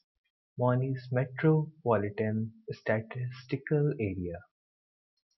Moines Metropolitan Statistical Area.